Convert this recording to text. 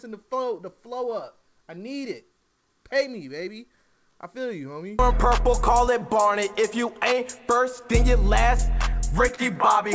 the flow, the flow up. I need it. Pay me, baby. I feel you, homie. Purple, call it Barney. If you ain't first, then you last. Ricky Bobby.